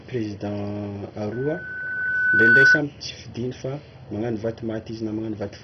prezida aroa ndraindray samy tsy fidiany fa magnagno vato maty izy na magnagno vato